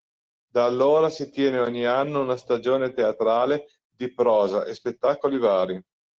Da allora si tiene ogni anno una Stagione teatrale di prosa e spettacoli vari.